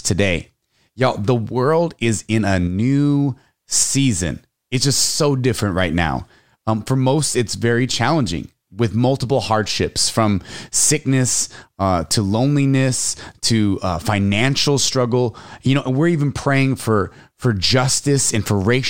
today. Y'all, the world is in a new season. It's just so different right now. Um, for most, it's very challenging with multiple hardships from sickness uh, to loneliness to uh, financial struggle. You know, we're even praying for for justice and for racial